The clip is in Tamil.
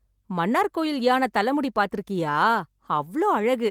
மன்னார்கோயில் யானை தலை முடி பாத்து இருக்கியா, அவ்ளோ அழகு.